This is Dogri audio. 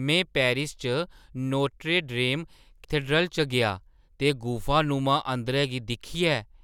में पेरिस च नोट्रे-डेम कैथेड्रल च गेआ, ते गुफानुमा अंदरै गी दिक्खियै